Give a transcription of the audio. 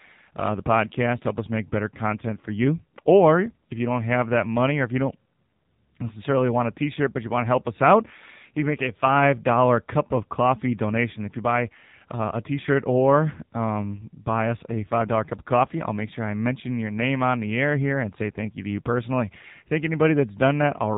uh, the podcast, help us make better content for you. Or if you don't have that money, or if you don't necessarily want a t-shirt but you want to help us out you make a $5 cup of coffee donation if you buy uh, a t-shirt or um, buy us a $5 cup of coffee i'll make sure i mention your name on the air here and say thank you to you personally thank anybody that's done that